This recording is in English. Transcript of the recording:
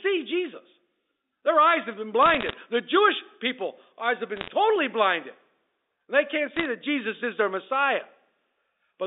see Jesus. Their eyes have been blinded. The Jewish people eyes have been totally blinded. They can't see that Jesus is their Messiah.